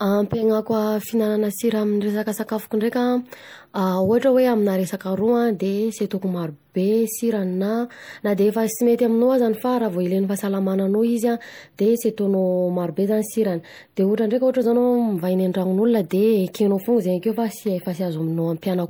Hampihenako fihinanana sira amin'ny resaka sakafoko ndreka, ohatra aminà resaka ro de sy ataoko marobe sirany na, na de efa sy mety aminao aza fa reva ilain'ny fahasalamananao izy an de sy ataonao marobe zany sirany, de ohatra ndreka zao anô mivahiny andragnon'olona de ekenao fona zay akeo fa sy azonao ampiana